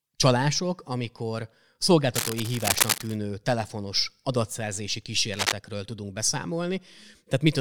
csalások, amikor szolgáltatói hívásnak tűnő telefonos adatszerzési kísérletekről tudunk beszámolni. Tehát mi